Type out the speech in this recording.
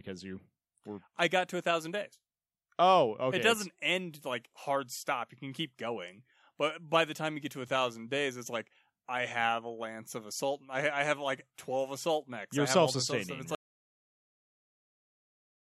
because you were? I got to a thousand days. Oh, okay. It doesn't end like hard stop. You can keep going, but by the time you get to a thousand days, it's like I have a lance of assault. I, I have like twelve assault mechs. You're self sustaining. It's right?